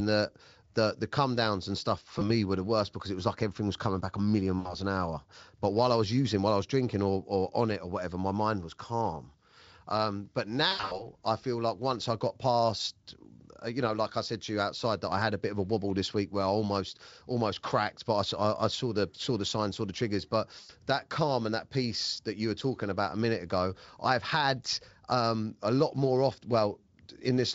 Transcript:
that the the come downs and stuff for me were the worst because it was like everything was coming back a million miles an hour. But while I was using, while I was drinking or, or on it or whatever, my mind was calm. Um, but now I feel like once I got past, uh, you know, like I said to you outside, that I had a bit of a wobble this week where I almost almost cracked, but I, I saw the saw the signs, saw the triggers. But that calm and that peace that you were talking about a minute ago, I've had um, a lot more often. Well, in this